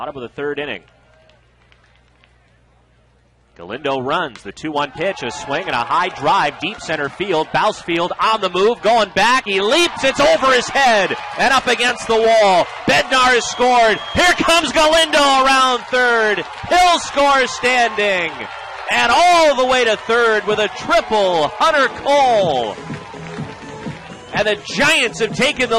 Bottom of the third inning. Galindo runs. The 2 1 pitch, a swing and a high drive, deep center field. Bousfield on the move, going back. He leaps. It's over his head and up against the wall. Bednar has scored. Here comes Galindo around third. Hill scores standing. And all the way to third with a triple. Hunter Cole. And the Giants have taken the